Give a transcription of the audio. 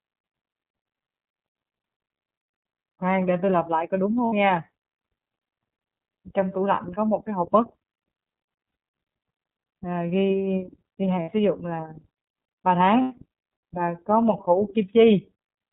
Khoan để tôi lặp lại có đúng không nha. Trong tủ lạnh có một cái hộp mứt à, ghi ghi hạn sử dụng là 3 tháng và có một hũ kim chi